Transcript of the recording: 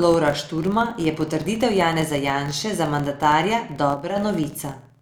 Lovra Šturma je potrditev Janeza Janše za mandatarja dobra novica.